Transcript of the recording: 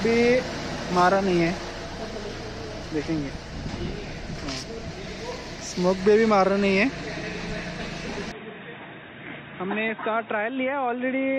भी मारा नहीं है देखेंगे स्मोक हाँ। भी अभी मारा नहीं है हमने इसका ट्रायल लिया है ऑलरेडी